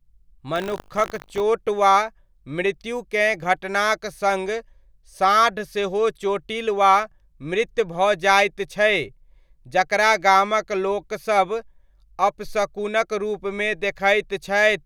मनुक्खक चोट वा मृत्युकेँ घटनाक सङ्ग साँढ़ सेहो चोटिल वा मृत भऽ जाइत छै, जकरा गामक लोकसभ अपशकुनक रुपमे देखैत छथि।